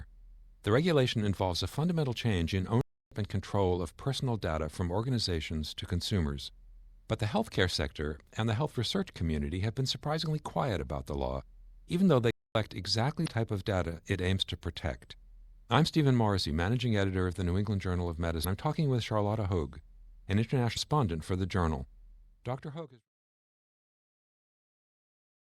The regulation involves a fundamental change in ownership and control of personal data from organizations to consumers. But the healthcare sector and the health research community have been surprisingly quiet about the law, even though they collect exactly type of data it aims to protect. I'm Stephen Morrissey, managing editor of the New England Journal of Medicine, and I'm talking with Charlotta Haug, an international correspondent for the journal. Dr. Haug has written a perspective article about the General Data Protection